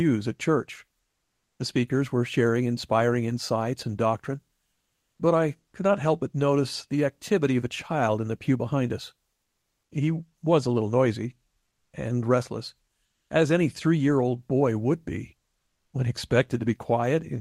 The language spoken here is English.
pews at church. The speakers were sharing inspiring insights and doctrine, but I could not help but notice the activity of a child in the pew behind us. He was a little noisy and restless, as any three year old boy would be when expected to be quiet in